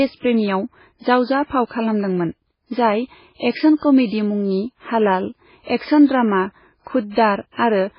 देश प्रेमीयाव जावजा फाव खालामदोंमोन, जाय एक्शन कमेडी मुंनि हालाल, एक्शन ड्रामा खुद दार आरो